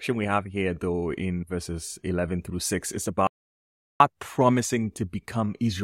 we have here, though, in verses 11 through 6, is about God promising to become